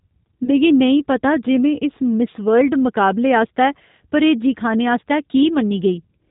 मिगी नेईं पता जे में इस मिस वर्ल्ड मकाबले आस्तै पर्हेजी खाने आस्तै की मन्नी गेआ।